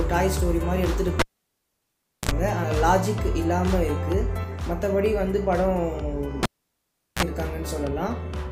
டாய் story மாதிரி எடுத்துகிட்டு logic இல்லாமல் இருக்குது மற்றபடி வந்து படம் பண்ணியிருக்காங்கன்னு சொல்லலாம்